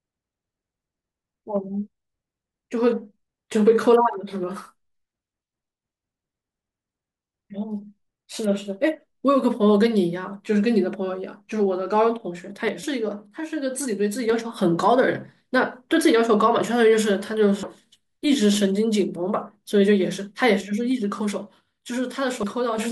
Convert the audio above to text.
我们就会就被扣烂了，是吧？哦是的，是的，哎，我有个朋友跟你一样，就是跟你的朋友一样，就是我的高中同学，他也是，是一个，他是一个自己对自己要求很高的人，那对自己要求高嘛，相当于就是他就是一直神经紧绷吧，所以就也是他也是就是一直抠手，就是他的手抠到这